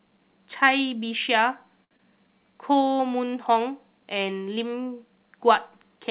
Cai Bixia Koh Mun Hong and Lim Guat